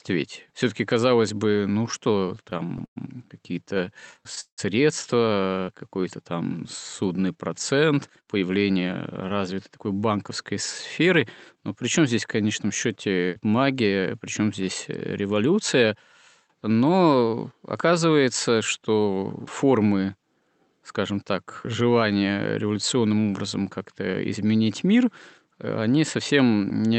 осуществить. Все-таки казалось бы, ну что, там какие-то средства, какой-то там судный процент, появление развитой такой банковской сферы. Но причем здесь, в конечном счете, магия, причем здесь э, революция. Но оказывается, что формы скажем так, желание революционным образом как-то изменить мир – они совсем не